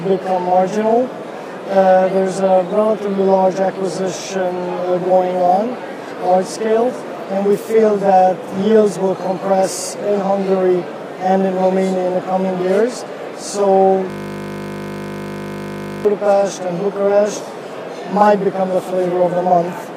become marginal. Uh, there's a relatively large acquisition uh, going on, large scale, and we feel that yields will compress in Hungary and in Romania in the coming years. So Budapest and Bucharest might become the flavor of the month